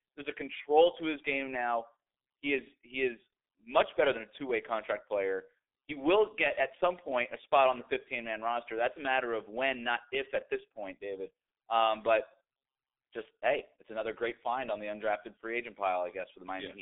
there's a control to his game now. He is he is much better than a two way contract player. He will get at some point a spot on the 15 man roster. That's a matter of when, not if, at this point, David. Um, but just hey, it's another great find on the undrafted free agent pile, I guess, for the Miami yeah. Heat.